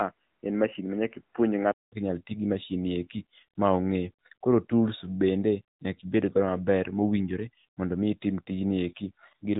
a en machine ma nyaka ipuonj ng'ato kaka inyalo tiyo gi machine no eki ma ong'e. Koro tools bende nyaka ibed go maber mowinjore mondo mi itim tijni eki gi